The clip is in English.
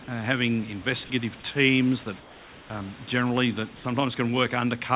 having investigative teams that um, generally that sometimes can work undercover,